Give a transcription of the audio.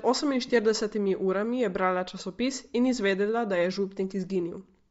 oseminštiridesetimi urami je brala časopis in izvedela, da je župnik izginil.